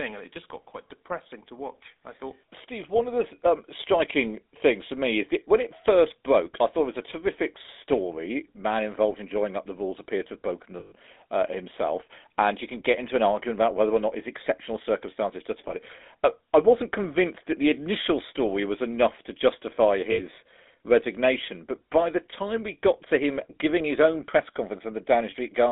thing, and it just got quite depressing to watch. I thought, Steve, one of the um, striking things for me is that when it first broke, I thought it was a terrific story. Man involved in drawing up the rules appears to have broken them uh, himself, and you can get into an argument about whether or not his exceptional circumstances justified it. Uh, I wasn't convinced that the initial story was enough to justify his resignation. But by the time we got to him giving his own press conference in the Downing Street